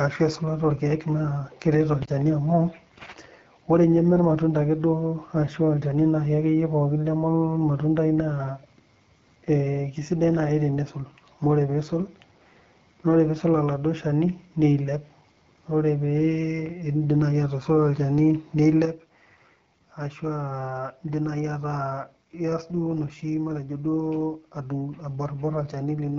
orkeek naa keret olchani amu ore ninye mmee irmatunda arashu olchani ake duo leme ormatundai naaee kisaidai naaji tenisul amu ore pisul oladuo Shani nilep orepidip atusula olchani nilepashua edip naaji atasa enoshi matejo aborbor olchani pilep